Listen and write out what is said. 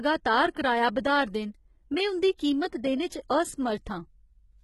लगातार कराया बधाऽ 'रदे न, में उं'दी कीमत देने च असमर्थ आं।